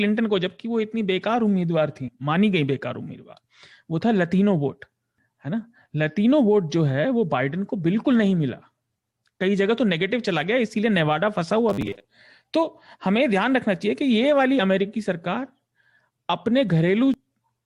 Clinton को जबकि वो इतनी बेकार उम्मीदवार थी मानी गई बेकार उम्मीदवार वो था लतीनो वोट है ना लतीनो वोट जो है वो बाइडन को बिल्कुल नहीं मिला कई जगह तो नेगेटिव चला गया इसीलिए नेवाडा फंसा हुआ भी है तो हमें ध्यान रखना चाहिए कि ये वाली अमेरिकी सरकार अपने घरेलू